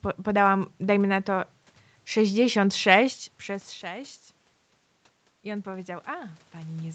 po, podałam, dajmy na to 66 przez 6. I on powiedział, a, pani nie z